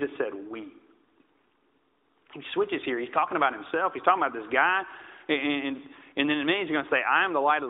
said, We. He switches here. He's talking about himself, he's talking about this guy. And, and, then in minute, he's going to say, I am the light of